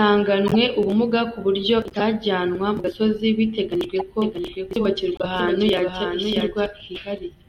Isanganwe ubumuga ku buryo itajyanwa mu gasozi biteganyijwe ko izubakirwa ahantu yajya ishyirwa hihariye.